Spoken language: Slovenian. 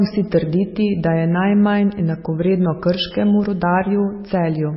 si trditi, da je najmanj enakovredno Krškemu, Rudarju, Celju.